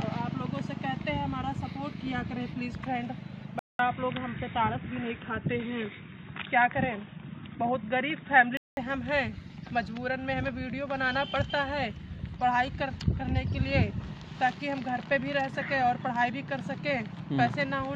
आप लोगों से कहते हैं हमारा सपोर्ट किया करें प्लीज़ फ्रेंड बट आप लोग हम पे तारस भी नहीं खाते हैं क्या करें बहुत गरीब फैमिली से हम हैं मजबूरन में हमें वीडियो बनाना पड़ता है पढ़ाई कर, करने के लिए ताकि हम घर पे भी रह सके और पढ़ाई भी कर सके हम्म। पैसे ना